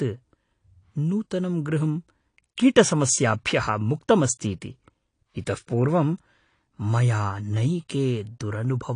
नूतनं गृहं कीटसमस्याभ्यः मुक्तमस्तीति । इतः पूर्वं मया नैके दुरनुभवाः